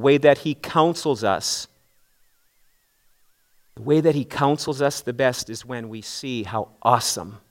way that He counsels us, the way that He counsels us the best is when we see how awesome